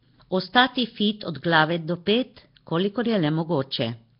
Ostati fit od glave do pet, kolikor je le mogoče.